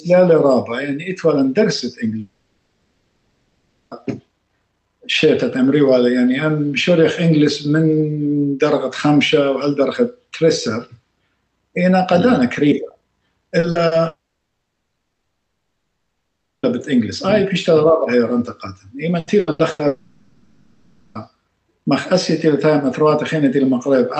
لا رابع يعني اتولن درست انجلس تمري ولا يعني ام شرخ انجلس من درجه خمسه وهل درجه ترسر انا انا كريبا الا كلها انجلس اي آه، بيشتغل رابع هي قادم ايما تيلا لخا مخ اسيتي لتاي متروات تيلا مقرب